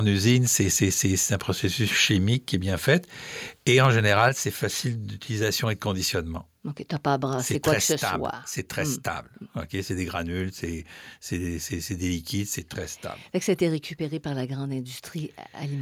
usine, c'est un processus chimique qui est bien fait, et en général, c'est facile d'utilisation et de conditionnement. Donc, n'as pas à brasser quoi que ce soit. C'est très hmm. stable. Ok, c'est des granules, c'est des liquides, c'est très stable. Fait que ça a été récupéré par la grande industrie